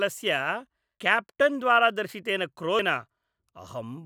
क्याप्टेन्द्वारा दर्शितेन क्रोधेन अहं